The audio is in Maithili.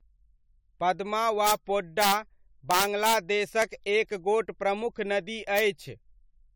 पद्मा वा पोड्डा बाङ्ग्लादेशक एक गोट प्रमुख नदी अछि।